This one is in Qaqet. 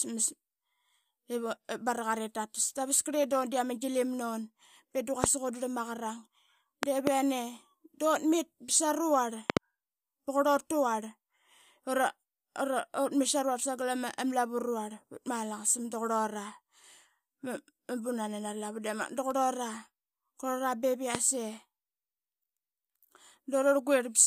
smas. Divu ip baraqara ip tatas i askrl un de da ma gilim nun be da quasik un drlain aqarang. Dep yane dut mit ba sarual ba qurlut tavarl ura ora utmit saruvarl sagal ama lavu navat ma. Alaqasam da qurlura ma Bunanan ara lavu diip magat da qurlura, qurlura biv yase dura rlguitl